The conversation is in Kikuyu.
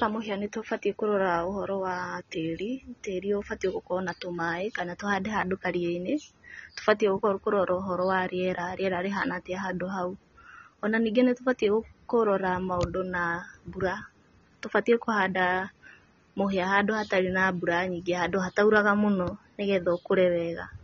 mũhĩa nĩ tũbatiĩ kũrora ũhoro wa tĩri, tĩri ũbatiĩ gũkorwo na tũmaĩ, kana tũhande handũ karia-inĩ. Tũbatiĩ kũrora ũhoro wa rĩera, rĩera rĩhana atĩa handũ hau, o na ningĩ nĩ tũbatiĩ kũrora maũndũ na mbura. Tubatiĩ kũhanda mũhĩa handũ hatarĩ na mbura nyingĩ, handũ hatauraga mũno, nĩgetha ũkũre wega